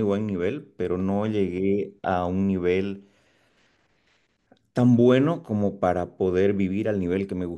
buen nivel, pero no llegué a un nivel tan bueno como para poder vivir al nivel que me